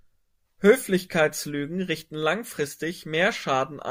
Höflichkeitslügen richten langfristig mehr Schaden an,